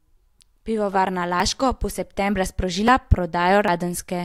Pivovarna Laško bo septembra sprožila prodajo Radenske.